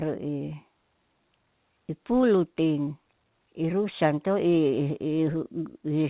barui ipulutin irusanto'i ihiihu